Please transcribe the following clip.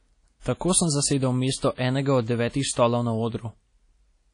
Tako sem zasedel mesto enega od devetih stolov na odru.